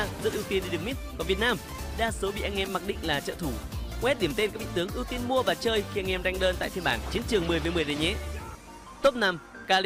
rất ưu tiên đi đường mid, còn Việt Nam đa số bị anh em mặc định là trợ thủ. Quét điểm tên các vị tướng ưu tiên mua và chơi khi anh em đánh đơn tại phiên bản chiến trường 10 với 10 đấy nhé. Top 5, Kali